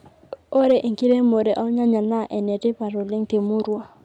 ore enkiremore olnyanya naa enetipat oleng temurua